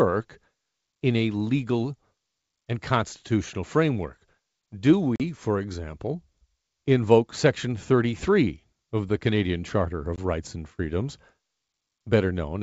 in a legal and constitutional framework? Do we, for example, invoke Section 33 of the Canadian Charter of Rights and Freedoms? better known